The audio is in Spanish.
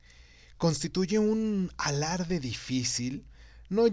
constituye un alarde difícil, no ya